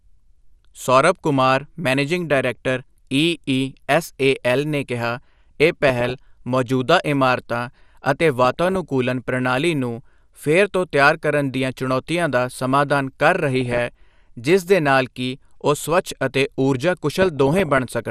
Saurabh Kumar, managing director, EESL ਨੇ ਕਿਹਾ, ਇਹ ਪਹਿਲ ਮੌਜੂਦਾ ਇਮਾਰਤਾਂ ਅਤੇ ਵਾਤਾਨੁਕੂਲਨ ਪ੍ਰਣਾਲੀ ਨੂੰ ਫਿਰ ਤੋਂ ਤਿਆਰ ਕਰਨ ਦੀਆਂ ਚੁਣੌਤੀਆਂ ਦਾ ਸਮਾਧਾਨ ਕਰ ਰਹੀ ਹੈ ਜਿਸ ਦੇ ਨਾਲ ਕਿ ਉਹ ਸਵੱਛ ਅਤੇ ਊਰਜਾ ਕੁਸ਼ਲ ਦੋਹੇ ਬਣ ਸਕਣ।